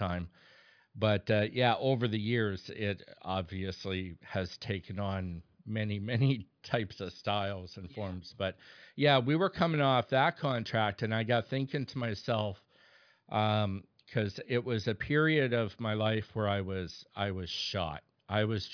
time, but uh, yeah, over the years, it obviously has taken on many, many types of styles and forms. Yeah. But yeah, we were coming off that contract, and I got thinking to myself, because um, it was a period of my life where I was I was shot. I was